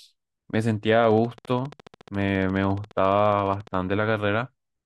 me sentía a gusto, me, me gustaba bastante la carrera